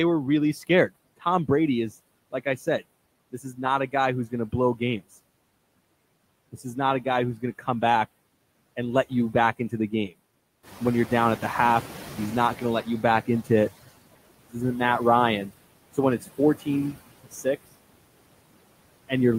were really scared. Tom Brady is, like I said, this is not a guy who's going to blow games. This is not a guy who's going to come back and let you back into the game. When you're down at the half, he's not going to let you back into it. This isn't Matt Ryan. So when it's 14 to 6 and you're